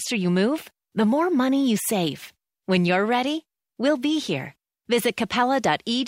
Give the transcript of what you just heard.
you move, the more money you save. When you're ready, we'll be here. Visit capella.edu